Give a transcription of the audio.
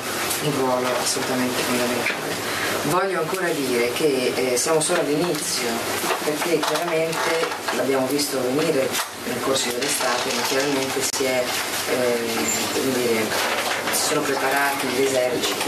un ruolo assolutamente fondamentale. Voglio ancora dire che eh, siamo solo all'inizio, perché chiaramente l'abbiamo visto venire nel corso dell'estate, ma chiaramente si è, eh, dire, sono preparati gli eserciti,